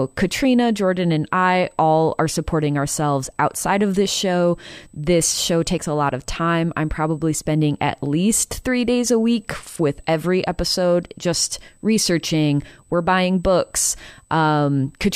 Katrina, Jordan, and I all are supporting ourselves outside of this show. This show takes a lot of time. I'm probably spending at least three days a week with every episode just researching we're buying books. Um,